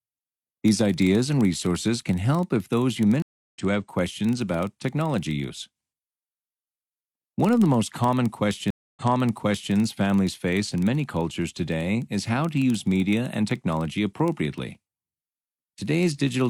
These ideas and resources can help if those you minister to have questions about technology use. One of the most common questions families face in many cultures today is how to use media and technology appropriately. Today's digital